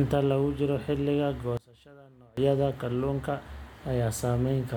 Inta lagu jiro xilliga goosashada, noocyada kalluunka ayaa saameyn